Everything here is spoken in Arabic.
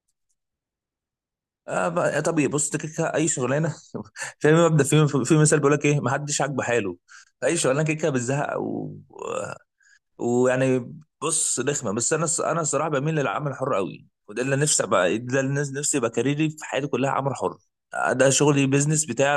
آه بقى طبيعي بص أنت كده كده أي شغلانة في مبدأ في في مثال بيقول لك إيه ما حدش عاجبه حاله فأي شغلانة كده كده بتزهق و- ويعني بص رخمه بس انا انا الصراحه بميل للعمل الحر قوي وده اللي نفسي ابقى ده اللي نفسي يبقى كاريري في حياتي كلها عمل حر ده شغلي بيزنس بتاعي